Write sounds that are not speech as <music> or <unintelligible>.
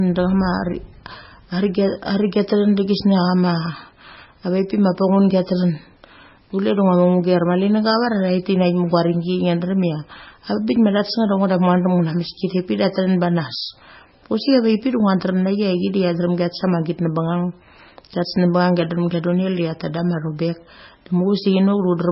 a renggi atethin de chesngia chama avek pik ma panungi atethin. Du chule de ngo ve ugre. Mali nemga chaur cha tha thet tenek mek ducha renggi ngia drem cha, a vek pik ma cha tes nget de ngo da a bes ngia drem una mes <unintelligible> ki de tethin bechanas. Koki a vathpik de ngia drem nachi cha chi de cha doem chates a ma git nek bang chates ne bang cha drem chadonel da cha tet da ma thombek. Muchaves <unintelligible> uthi drem